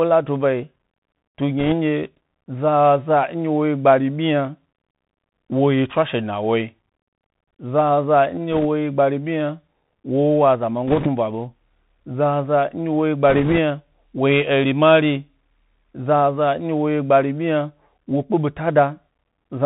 latu bae tu gni nɗye zaza nɗye wo yi gbari ɓyi yna woyi tswashe dna woyi zaza nɗye woyi gbari ɓyi yna wo wo’ wâ azamangoe tnuɓwa ɓe, zaza nɗye wogi gbari ɓyi yna, wo yi eri mari yi. Zaza nɗye woyi gbari ɓyi yna wo kpe ɓeta.